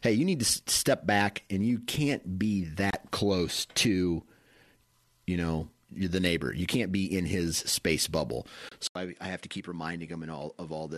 hey, you need to step back and you can't be that close to, you know, the neighbor. You can't be in his space bubble. So I, I have to keep reminding him and all of all this